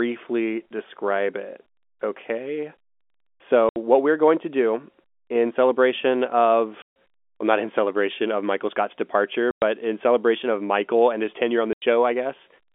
briefly describe it. Okay. So, what we're going to do in celebration of well, not in celebration of Michael Scott's departure, but in celebration of Michael and his tenure on the show, I guess,